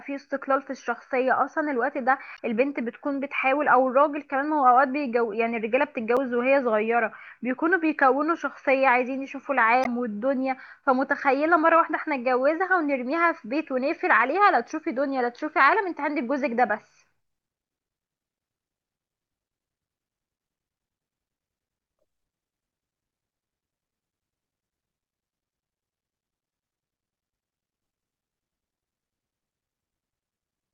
فيه استقلال في الشخصية أصلا الوقت ده البنت بتكون بتحاول أو الراجل كمان ما هو أوقات بيجو يعني الرجالة بتتجوز وهي صغيرة بيكونوا بيكونوا شخصية عايزين يشوفوا العالم والدنيا فمتخيلة مرة واحدة احنا نتجوزها ونرميها في بيت ونقفل عليها لا تشوفي دنيا لا تشوفي عالم انت عندك جوزك ده بس